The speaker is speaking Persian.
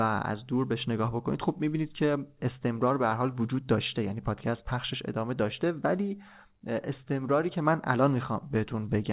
از دور بهش نگاه بکنید خب میبینید که استمرار به حال وجود داشته یعنی پادکست پخشش ادامه داشته ولی استمراری که من الان میخوام بهتون بگم